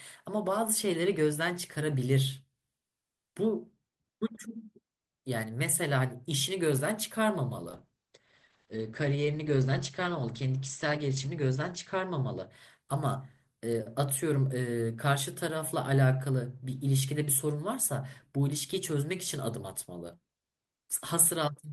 Ama bazı şeyleri gözden çıkarabilir. Bu bu yani mesela hani işini gözden çıkarmamalı. E, kariyerini gözden çıkarmamalı. Kendi kişisel gelişimini gözden çıkarmamalı. Ama e, atıyorum e, karşı tarafla alakalı bir ilişkide bir sorun varsa bu ilişkiyi çözmek için adım atmalı. Hasır altı